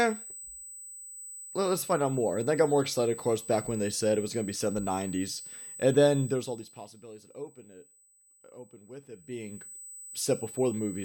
eh, let's find out more. And I got more excited, of course, back when they said it was going to be set in the 90s. And then there's all these possibilities that open it, open with it being set before the movies